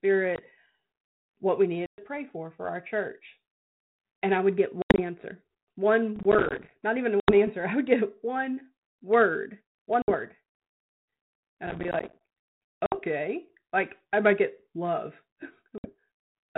Spirit what we needed pray for for our church. And I would get one answer, one word, not even answer. I would get one word, one word and I'd be like, okay. Like I might get love.